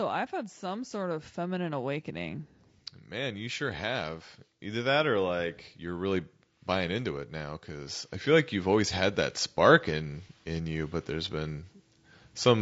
I've had some sort of feminine awakening. Man, you sure have. Either that or like you're really buying into it now because I feel like you've always had that spark in in you, but there's been some